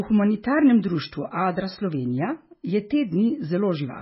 humanitarnem društvu Adra Slovenija je te dni zelo